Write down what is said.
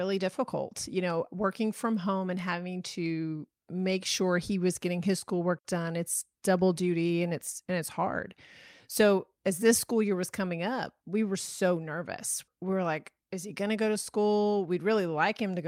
really difficult, you know, working from home and having to make sure he was getting his schoolwork done. It's double duty and it's and it's hard. So as this school year was coming up, we were so nervous. We were like, is he going to go to school? We'd really like him to go